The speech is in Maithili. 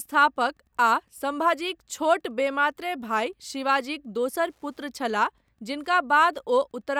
संस्थापक आ सम्भाजीक छोट वेमात्रेय भाई शिवाजीक दोसर पुत्र छलाह, जिनका बाद ओ